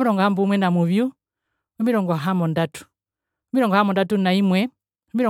omirongo hambondatu, omirongo hambondatu naimwe, omirongo